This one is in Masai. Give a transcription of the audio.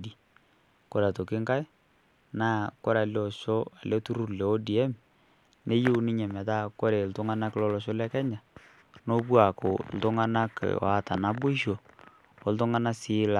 ,Kore atoki nkae kore ale osho ale turur le ODM niyeu ninye metaa kore ltunganak lelosho lekenya naa kopuo aaku ltunganak aata naboisho altungna sii